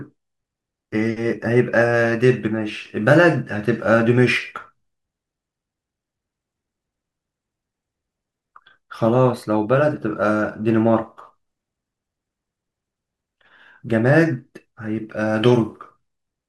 إيه هيبقى دب ماشي بلد هتبقى دمشق خلاص لو بلد هتبقى دنمارك جماد هيبقى درج